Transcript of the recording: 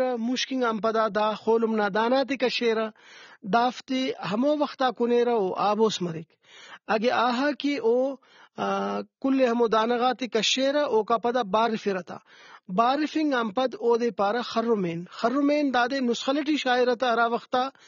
مُوشکنگان پدا دا خولم نا دانہ آتے کشیرہ دافتے ہمو وختا کُنیرہ او آبوس مریک۔ اگہ آہا کہ او کلے ہمو دانہ غاتے کشیرہ اوکا پدا بارفرہ تا۔ بارفنگان پد اودے پارہ خرمین خرمین دادے نسخل ٹی شاغرہ تہ ہراوختا